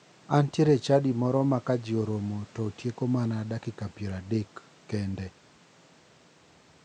Antiere e chadi ma ka ji oromo to tieko mana dakika piero adek kende.